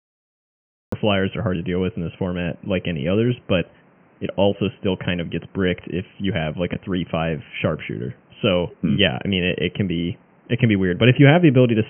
flyers are hard to deal with in this format, like any others. But it also still kind of gets bricked if you have like a three five sharpshooter. So mm. yeah, I mean it, it can be it can be weird. But if you have the ability to